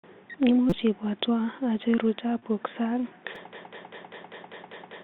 Imuch ibwatwa acheruu chapuk sang